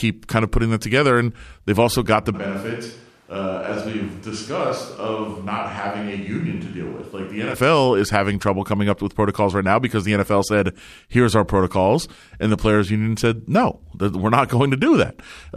keep kind of putting that together. And they've also got the benefit uh, as we've discussed, of not having a union to deal with. Like the NFL is having trouble coming up with protocols right now because the NFL said, here's our protocols. And the players' union said, no, th- we're not going to do that.